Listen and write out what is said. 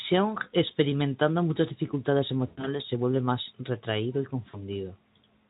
Jin-Seong, experimentando muchas dificultades emocionales, se vuelve más retraído y confundido.